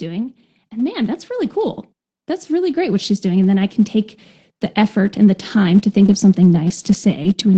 doing. And man, that's really cool. That's really great what she's doing. And then I can take the effort and the time to think of something nice to say to